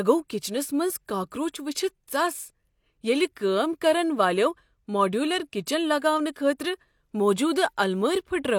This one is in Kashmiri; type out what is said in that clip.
گوٚو کچنس منٛز منٛز کاکروچ ؤچھتھ ژس ییٚلہ کٲم كرن والیو ماڈیولر کچن لگاونہٕ خٲطرٕ موجودٕ المارِ پھٕٹرٲو۔